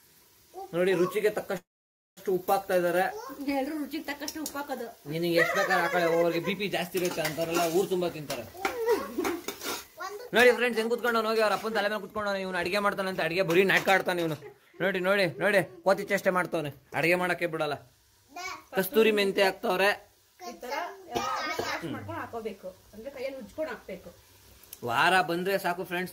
ನೋಡಿ ರುಚಿಗೆ ತಕ್ಕಷ್ಟು ಉಪ್ಪು ಹಾಕ್ತಾ ಇದಾರೆ ನಿನಗೆ ಎಷ್ಟು ಬೇಕಾದ್ರೆ ಹಾಕಳೆ ಅವ್ರಿಗೆ ಬಿ ಪಿ ಜಾಸ್ತಿ ಇರುತ್ತೆ ಅಂತಾರಲ್ಲ ಊರು ತುಂಬಾ ತಿಂತಾರೆ ನೋಡಿ ಫ್ರೆಂಡ್ಸ್ ಹೆಂಗ್ ಕುತ್ಕೊಂಡವ್ ಹೋಗಿ ಅವ್ರ ಅಪ್ಪನ ತಲೆ ಮೇಲೆ ಕುತ್ಕೊಂಡವ್ನು ಇವನು ಅಡಿಗೆ ಮಾಡ್ತಾನೆ ಅಂತ ಅಡಿಗೆ ಬರೀ ನಾಟಕ ಆಡ್ತಾನೆ ಇವನು ನೋಡಿ ನೋಡಿ ನೋಡಿ ಕೋತಿ ಚೇಷ್ಟೆ ಮಾಡ್ತಾವನೆ ಅಡಿಗೆ ಮಾಡಕ್ಕೆ ಬಿಡಲ್ಲ ಕಸ್ತೂರಿ ಮೆಂತೆ ಹಾಕ್ತಾವ್ರೆ ವಾರ ಬಂದ್ರೆ ಸಾಕು ಫ್ರೆಂಡ್ಸ್